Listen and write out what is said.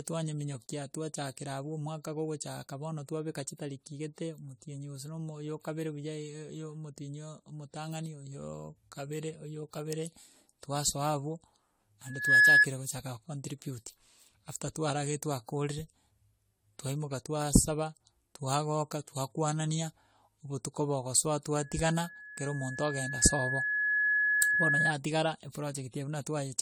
twanyeminyokia twachakera abwo omwaka gogochaka bono twabeka chitariki gete, omotienyi gose na omo oyo kabere buya iga ya omotienyi omotang'ani oyooo kabere oyo kabere, twasoa abwo naende twachakire gochaka kocontribute. After twarageire twakorire, twaimoka twasaba, twagoka twakwanania obotuko bogosoa twatigana kera omonto ogenda sobo bono yatigara eprochegti eye buna twayechaka,